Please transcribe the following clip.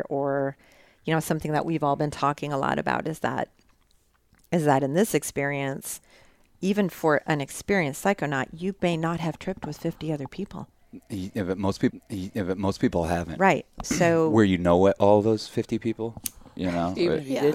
or you know something that we've all been talking a lot about is that is that in this experience even for an experienced psychonaut, you may not have tripped with 50 other people. Yeah, but most people haven't. Right. So where you know all those 50 people, you know. you